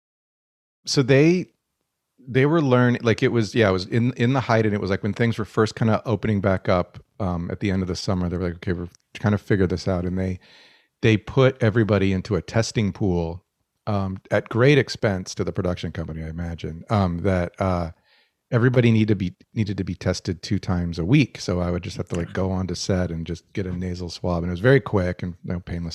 there was um. So they they were learning like it was yeah it was in in the height and it was like when things were first kind of opening back up um, at the end of the summer they were like okay we're kind of figure this out and they they put everybody into a testing pool um, at great expense to the production company, I imagine, um, that uh, everybody to be needed to be tested two times a week. So I would just have to like go on to set and just get a nasal swab, and it was very quick and you know, painless